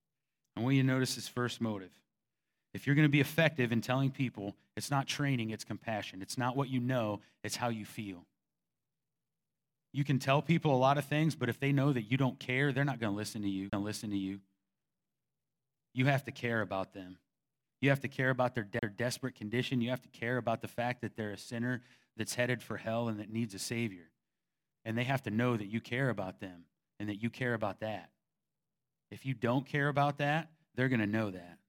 I want you to notice this first motive. If you're going to be effective in telling people, it's not training, it's compassion. It's not what you know, it's how you feel. You can tell people a lot of things, but if they know that you don't care, they're not going to listen to you. You have to care about them. You have to care about their desperate condition. You have to care about the fact that they're a sinner that's headed for hell and that needs a Savior. And they have to know that you care about them and that you care about that. If you don't care about that, they're going to know that